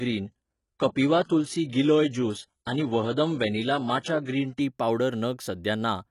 green , Kapiva tulsi giloy juice आनी Vahdam vanilla matcha green tea powder नग सद्या ना,